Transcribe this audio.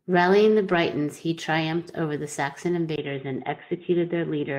Rallying the Britons, he triumphed over the Saxon invaders and executed their leader,